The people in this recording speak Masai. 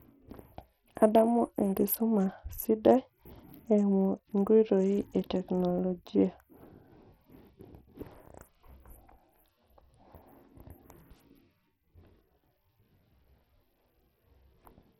adamu enkisuma sidai, eimu inkoitoi,e teknologia,